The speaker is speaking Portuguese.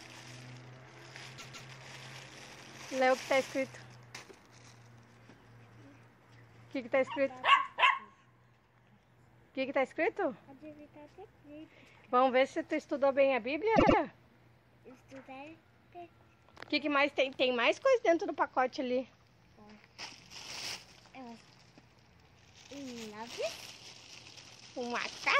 Lê o que tá escrito. O que que tá escrito? O que que tá escrito? Tá Vamos ver se tu estudou bem a Bíblia? Estudar. O que, que, mais tem? Tem mais coisa dentro do pacote ali. É é Uma